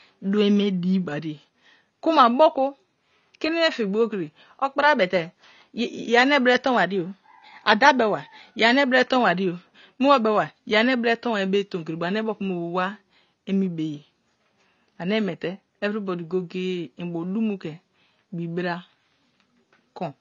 drein me divi bare kuma mokri kini me fi gboikiti okpra bite yen are bre ton wariyo, ada beba yeri and pire ton wanyo mibo bequa yeri are bre ton wari tounkini ane boku me bo wa aunibeye, ane milte everybody moku inbo dunnio ke ibibra kon.